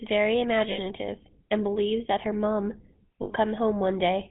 very imaginative and believes that her mum come home one day.